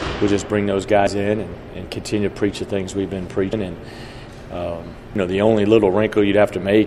we'll just bring those guys in and, and, continue to preach the things we've been preaching and. Um, know, the only little wrinkle you'd have to make